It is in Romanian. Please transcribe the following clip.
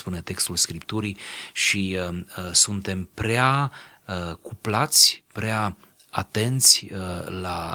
spune textul Scripturii, și uh, uh, suntem prea uh, cuplați, prea atenți uh, la